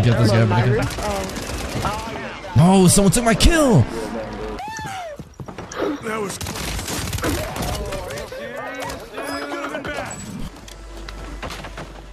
get this guy, back. No, someone took my kill! That was...